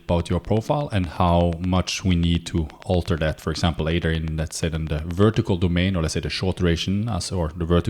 about your profile and how much we need to alter that. For example, later in let's say in the vertical domain or let's say the short duration as or the vertical